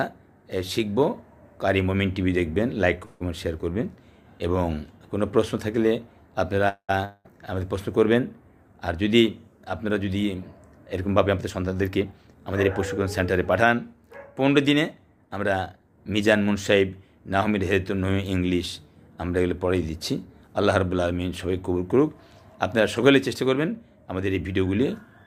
শিখব কারি moment TV দেখবেন like comment share করবেন এবং কোনো প্রশ্ন থাকলে আপনারা আমাদের প্রশ্ন করবেন আর যদি আপনারা যদি এরকমভাবে আপনাদের সন্তানদেরকে আমাদের এই প্রশিক্ষণ সেন্টারে পাঠান পনেরো দিনে আমরা মিজান মুনসাইব নাহমির হেতু নহ ইংলিশ আমরা এগুলো পড়াই দিচ্ছি আল্লাহ রবুল্লা আলমিন সবাই কবুল করুক আপনারা সকলে চেষ্টা করবেন আমাদের এই ভিডিওগুলি